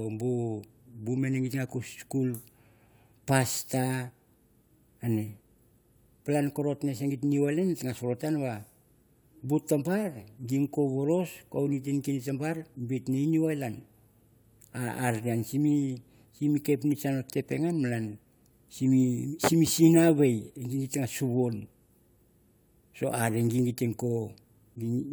bu mane skul pastor plan kerot se git e new ireland e nas verotan na vu tabar gi ngas veros konite, tabar bit ne new ireland a ren sen mi kapnitch or or tem. no pengan malan sim mi